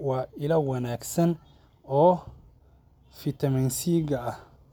waa il wanaagsan oo fiitamiinka C ah.